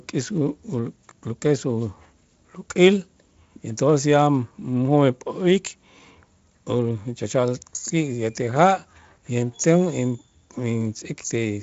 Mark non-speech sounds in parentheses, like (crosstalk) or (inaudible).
u- u- uluk'es uluk'il, entonces ya (unintelligible) p'o'ik o chachal ki' yete ja' y enton in- intz'ik ti-